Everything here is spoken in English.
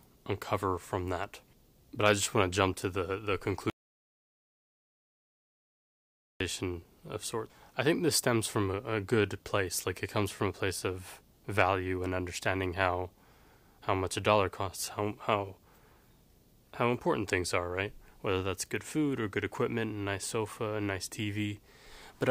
uncover from that. But I just want to jump to the, the conclusion realization of sorts. I think this stems from a, a good place. Like it comes from a place of value and understanding how how much a dollar costs, how how how important things are, right? Whether that's good food or good equipment, a nice sofa, a nice TV. But